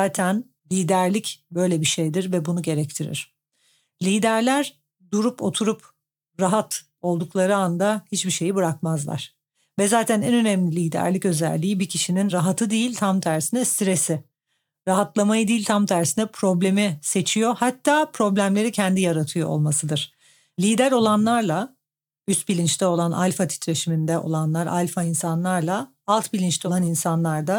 zaten Liderlik böyle bir şeydir ve bunu gerektirir. Liderler durup oturup rahat oldukları anda hiçbir şeyi bırakmazlar. Ve zaten en önemli liderlik özelliği bir kişinin rahatı değil tam tersine stresi. Rahatlamayı değil tam tersine problemi seçiyor hatta problemleri kendi yaratıyor olmasıdır. Lider olanlarla üst bilinçte olan alfa titreşiminde olanlar alfa insanlarla alt bilinçte olan insanlar